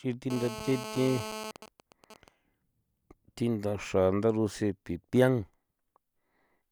nchi thi thathi thi thi nthaxraa nda rusen pipian